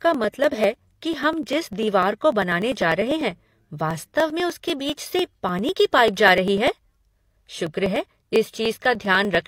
मतलब है कि हम जिस दीवार को बनाने जा रहे हैं, वास्तव में उसके बीच से पानी की पाइप जा रही है? शुक्र है कि इस चीज का ध्यान